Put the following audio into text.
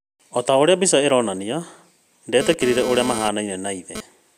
Ota ũrĩa mbĩca ĩrorania, ndetĩkirie ũrĩa mahanaine na ithe